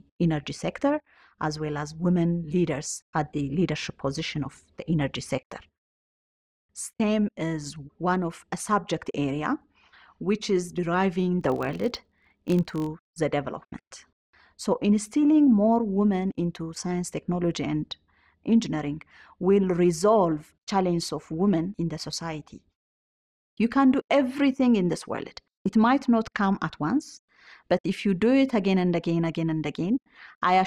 energy sector as well as women leaders at the leadership position of the energy sector. STEM is one of a subject area which is driving the world into the development. So, instilling more women into science, technology, and engineering will resolve challenges of women in the society. You can do everything in this world. It might not come at once, but if you do it again and again, again and again, I